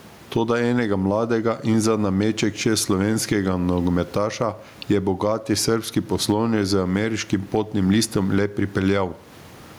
Toda enega mladega in za nameček še slovenskega nogometaša je bogati srbski poslovnež z ameriškim potnim listom le pripeljal.